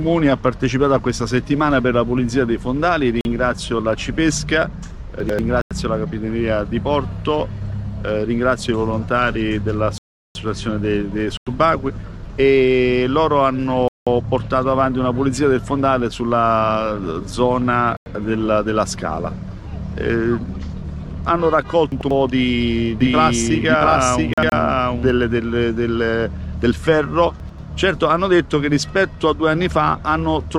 comuni ha partecipato a questa settimana per la pulizia dei fondali. Ringrazio la Cipesca eh, ringrazio la Capitaneria di Porto, eh, ringrazio i volontari dell'Associazione dei, dei, Subacui e loro hanno portato avanti una pulizia del fondale sulla zona della, della scala. Eh, hanno raccolto un po' di, di plastica, un, delle, delle, delle, del ferro Certo, hanno detto che rispetto a due anni fa hanno